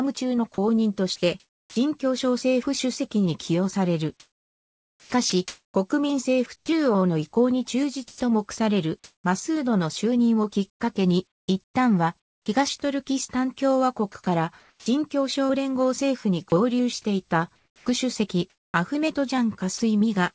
中の公認として、新教省政府主席に起用される。しかし、国民政府中央の意向に忠実と目される、マスードの就任をきっかけに、一旦は、東トルキスタン共和国から新教省連合政府に合流していた副主席アフメトジャン・カスイミが